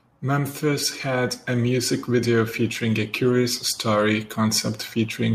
"Memphis..." had a music video featuring a curious story concept featuring